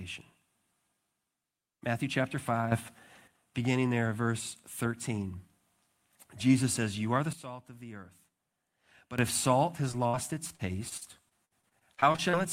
Matthew chapter 5, beginning there, verse 13. Jesus says, You are the salt of the earth. But if salt has lost its taste, how shall its